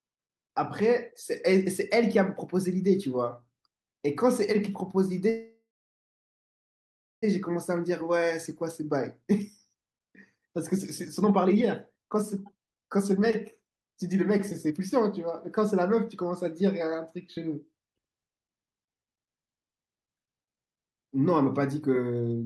Après, c'est elle, c'est elle qui a proposé l'idée, tu vois. Et quand c'est elle qui propose l'idée, j'ai commencé à me dire, ouais, c'est quoi ces bails? Parce que c'est c'est ce dont on parlait hier. Quand c'est quand c'est le mec, tu dis le mec, c'est c'est pulsion, tu vois. Mais quand c'est la meuf, tu commences à dire, il y a un truc chez nous. Non, elle m'a pas dit que. Non,